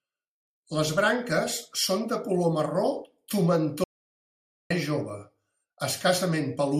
Les branques són de color marró tomentós és jove, escassament